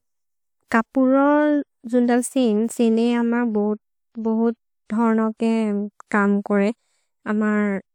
कपुर जुन्दल् सेन्, सेने अम बहुत् धर्नके कम् कोरे।